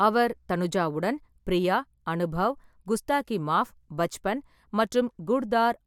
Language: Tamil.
அவர் தனுஜாவுடன் பிரியா, அனுபவ், குஸ்டாகி மாஃப், பச்பன் மற்றும் குட்-தார்